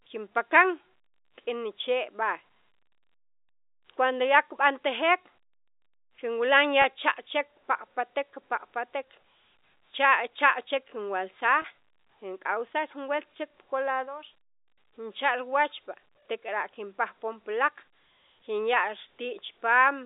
kinpakan rik'in ni cheke' b'a' cuando ya kib'antajek kinwilan ya chaq'hek kipaqpatek kipaq'patek, chaq' chek kinwalsaj kink'awsaj jun welt chek pi kolador kincha riwach b'a' pi laaq kinya' riti' chipaam